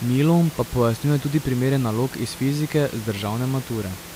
Milun pa pojasnjuje tudi primere nalog iz fizike z državne mature.